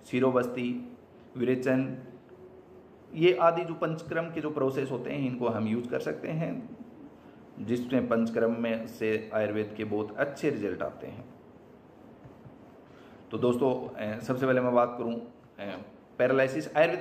बस्ती विरेचन ये आदि जो पंचक्रम के जो प्रोसेस होते हैं इनको हम यूज कर सकते हैं जिसमें पंचक्रम में से आयुर्वेद के बहुत अच्छे रिजल्ट आते हैं तो दोस्तों सबसे पहले मैं बात करूं पैरालिसिस आयुर्वेदा